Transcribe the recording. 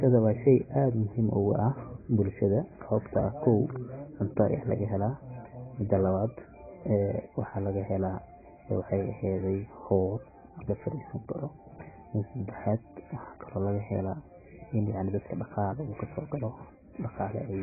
wa shey aad muhiim uga aah bulshadha sababto ah, koow cunta aya lagahela midaa labaad ee waxa lagahela hoos lafadiisini karo, mida sedaxad waxa kalo laga helaa ina dadka daqalo kasogalo daqala